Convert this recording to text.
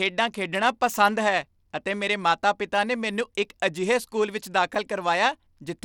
ਖੇਡਾਂ ਖੇਡਣਾ ਪਸੰਦ ਹੈ ਅਤੇ ਮੇਰੇ ਮਾਤਾ ਪਿਤਾ ਨੇ ਮੈਨੂੰ ਇੱਕ ਅਜਿਹੇ ਸਕੂਲ ਵਿੱਚ ਦਾਖ਼ਲ ਕਰਵਾਇਆ ਜਿੱਥੇ